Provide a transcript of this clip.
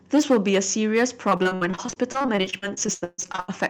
this will be a serious problem when hospital management systems are